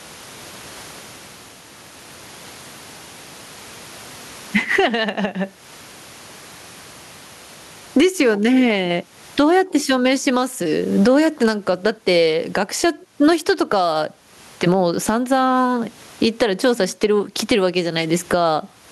ですよね。どうやって証明しますどうやってなんか、だって学者の人とかってもう散々言ったら調査してる、来てるわけじゃないですか。